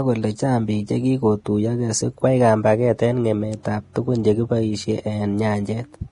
kole chang bik chekikotuyokei sikwai kambaget eng ngemet ab tukun chekiboishe eng nyanjet.